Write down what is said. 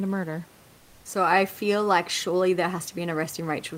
to murder. So I feel like surely there has to be an arrest in Rachel's